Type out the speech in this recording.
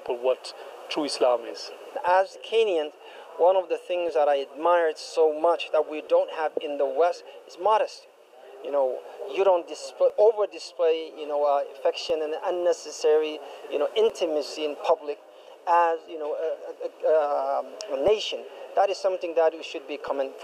what true Islam is. As Kenyans, one of the things that I admired so much that we don't have in the West is modesty you know, you don't display, over display, you know, uh, affection and unnecessary, you know, intimacy in public as, you know, a, a, a, um, a nation. That is something that we should be coming